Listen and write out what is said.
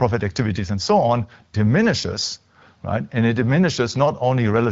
for-profit activities and so on diminishes, right? And it diminishes not only relative